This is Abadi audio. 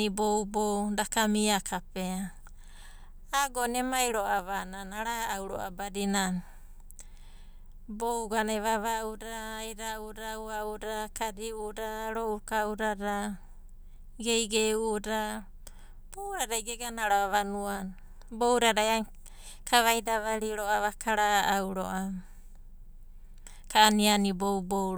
boubou, da kamia kapea. A'a agona emai ro'ava a'ana ara'au ro'ava badina bouganai, vava'uda, aida'uda, aua'uda, kadiuda, aro'u kaudada, geigei'uda boudadai gegana ro'ava vanua na. Boudadai a'aena nai kavaidavari ro'a, ka ra'au ro'ava, ka aniani boubou